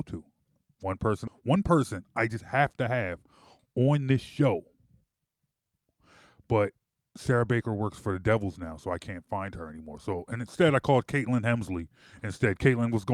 to, one person one person I just have to have on this show. But Sarah Baker works for the Devils now, so I can't find her anymore. So and instead I called Caitlin Hemsley. Instead, Caitlin, what's